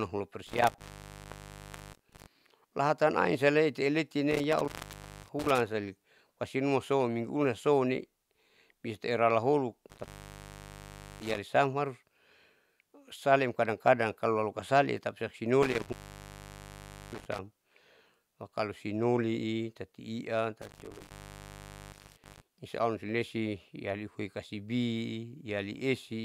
harus lahatan ain saeti letine sali asinuma so minggu minggu ulan souni pisti eralaholuti ialisam harus salim kadang kadang laluka sali tapasiam sinoliam am, pakalo sinoli tati ian isiaun lesi lesi iali hoi kasibi iali esi